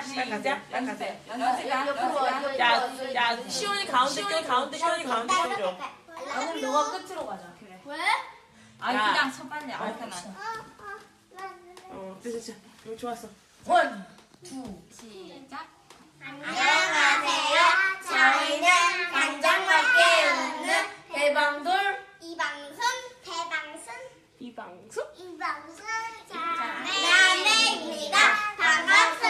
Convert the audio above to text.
시작. 빨리 가세요. 연습해. 연습해. 옆으로 와. 네가 야, 이거 이번이잖아. 시원이 가운데 껴줘. 시원이 가운데 껴줘. 그럼 너가 끝으로 가자. 그래. 왜? 아니 야. 그냥 쳐 빨리 아무나 어, 어, 어, 어, 어, 어, 어, 어, 어, 어, 원, 투, 시작. 안녕하세요. 저희는 반장맞게 웃는 대방돌 이방순, 대방순, 이방순 이방순 자매입니다. 네. 반갑습니다.